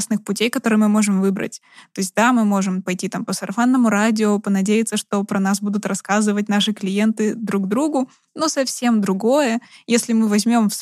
путей, которые мы можем выбрать. То есть, да, мы можем пойти там по сарафанному радио, понадеяться, что про нас будут рассказывать наши клиенты друг другу, но совсем другое, если мы возьмем в